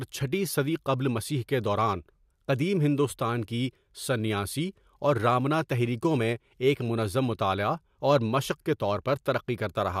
چھٹی صدی قبل مسیح کے دوران قدیم ہندوستان کی سنیاسی اور رامنا تحریکوں میں ایک منظم مطالعہ اور مشق کے طور پر ترقی کرتا رہا۔